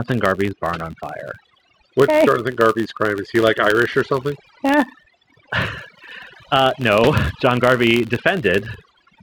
Jonathan Garvey's barn on fire. What's hey. Jonathan Garvey's crime? Is he like Irish or something? Uh, uh, no, John Garvey defended